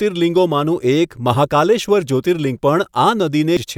જ્યૉતિર્લિંગોમાંનું એક મહાકાલેશ્વર જ્યોતિર્લિંગ પણ આ નદીને જ